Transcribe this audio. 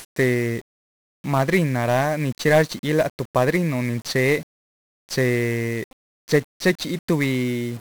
este madrinaraa nichxíraa shdxíyih láha tuh. padrinuh nin chéhe ché chéhe chxíyih tuhbi